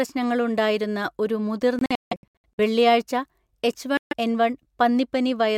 ആരോഗ്യപ്രശ്നങ്ങളുണ്ടായിരുന്ന ഒരു മുതിർന്നയാൾ വെള്ളിയാഴ്ച എച് വൺ എൻ വൺ പന്നിപ്പനി